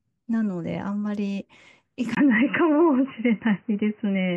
なので、あんまり行かないかもしれないですね。